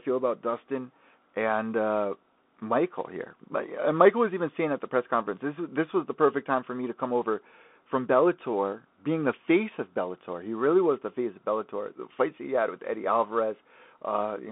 feel about Dustin and uh, Michael here. And Michael was even saying at the press conference, this, this was the perfect time for me to come over from Bellator, being the face of Bellator. He really was the face of Bellator. The fights he had with Eddie Alvarez, uh, you